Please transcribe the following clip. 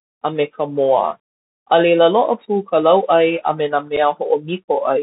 a me ka moa. A leila loaʻa pu ka lauʻai a me nā mea hoʻomiko ʻai.